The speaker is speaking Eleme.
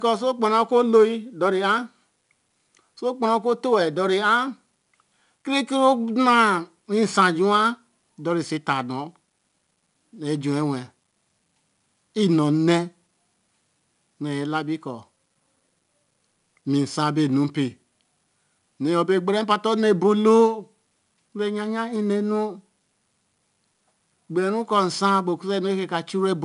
ko so kpa ra o ku loo yi dor re ari so gbere o ku to wa dor ar. ke re kere naā re nsan ju wa tor ā tor re so e ta nu ne jon wen yen. e ne re labi ko bi nsan be nu per ne yo be gbere pa ta one e boto re yen yen e ne nu gbere ru ko nsan be toro e nu re ka jure